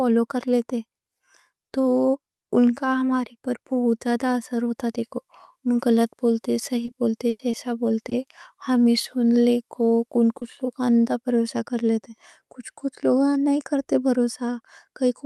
فالو کر لیتے، تو اُن کا ہمنا پر بہت زیادہ اثر ہوتا دیکھو۔ اُنوں غلط بولتے، صحیح بولتے، جیسا بولتے، ہمنا سن لے کوں؛ کائیں کوں لوگ اندھا بھروسا کر لیتے، کچھ کچھ لوگ نہیں کرتے بھروسا۔ کائیں کوں